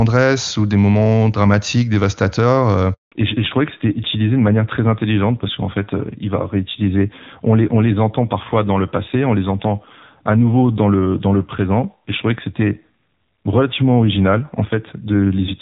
tendresse ou des moments dramatiques, dévastateurs. Euh, et, je, je trouvais que c'était utilisé de manière très intelligente parce qu'en fait, il va réutiliser. On les, on les entend parfois dans le passé, on les entend à nouveau dans le, dans le présent. Et je trouvais que c'était relativement original en fait de les